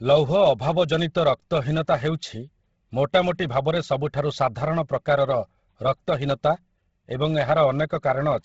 ଲୌହ ଅଭାବ ଜନିତ ରକ୍ତହୀନତା ହେଉଛି ମୋଟାମୋଟି ଭାବରେ ସବୁଠାରୁ ସାଧାରଣ ପ୍ରକାରର ରକ୍ତହୀନତା ଏବଂ ଏହାର ଅନେକ କାରଣ